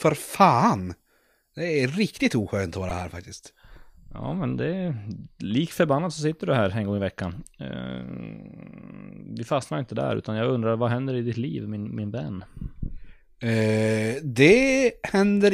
för fan. Det är riktigt oskönt att vara här faktiskt. Ja, men det är lik förbannat så sitter du här en gång i veckan. Eh, vi fastnar inte där, utan jag undrar vad händer i ditt liv, min, min vän? Eh, det händer